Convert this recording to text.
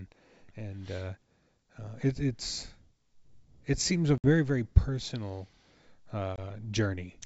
and uh, uh, it, it's it seems a very very personal uh, journey.